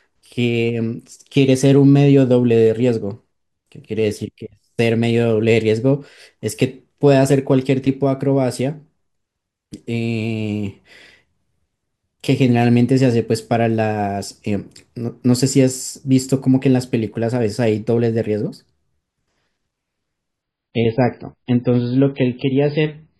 que mm, quiere ser un medio doble de riesgo. ¿Qué quiere decir que ser medio doble de riesgo? Es que puede hacer cualquier tipo de acrobacia. eh, que generalmente se hace pues para las, eh, no, no sé si has visto como que en las películas a veces hay dobles de riesgos. Exacto. Entonces lo que él quería hacer